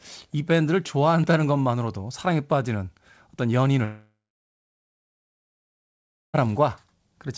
이 밴드를 좋아한다는 것만으로도 사랑에 빠지는 어떤 연인을 사람과 그렇지